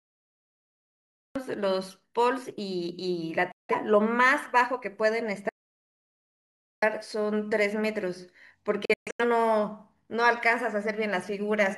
metros. menos los poles y, y la tela, lo más bajo que pueden estar estar son tres metros, porque si no, no, no alcanzas a hacer bien las figuras,